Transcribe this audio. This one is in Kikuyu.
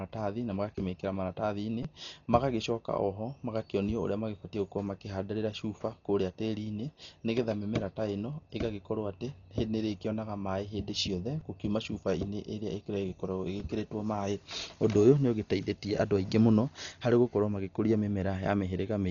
maratathi na magakĩmĩkĩra maratathi-inĩ magagĩcoka oho magakĩonio ũrĩa mabatĩĩ gũkorwo makĩhandĩrĩra cuba kũrĩa tĩri-inĩ nĩgetha mĩmera ta ĩno ĩgagĩkorwo atĩ nĩ ĩrĩkĩonaga maĩ hĩndĩ ciothe, gũkiuma cuba-inĩ ĩrĩa ĩkoragwo ĩgĩkĩrĩtwo maĩ. Ũndũ ũyũ nĩ ũgĩteithĩtie andũ aingĩ mũno harĩ gũkorwo magĩkũria mĩmera ya mĩhĩrĩga